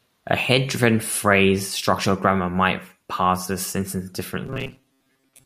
A head-driven phrase structure grammar might parse this sentence differently.